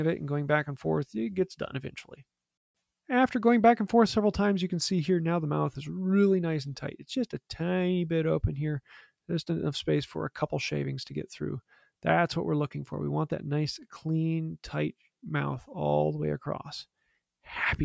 of it and going back and forth, it gets done eventually. After going back and forth several times, you can see here now the mouth is really nice and tight. It's just a tiny bit open here, just enough space for a couple shavings to get through. That's what we're looking for. We want that nice, clean, tight mouth all the way across. Happiness.